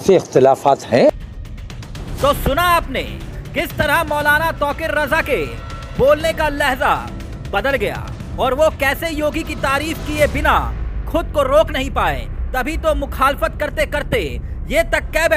से इख्तलाफात हैं तो सुना आपने किस तरह मौलाना तोकिर रजा के बोलने का लहजा बदल गया और वो कैसे योगी की तारीफ किए बिना खुद को रोक नहीं पाए तभी तो मुखालफत करते करते ये तक कह